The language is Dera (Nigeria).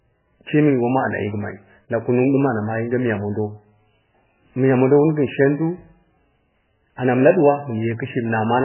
shimi wom ana yingɨmai. Na kunung ɗɨm ana ma yinge miya mondo, miya mondo wun gɨn shenda? Ana mɨ la ɗuwa mɨn ye kishimi mama